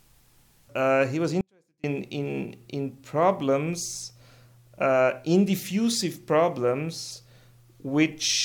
Uh, he was in, in, in problems, uh, in diffusive problems which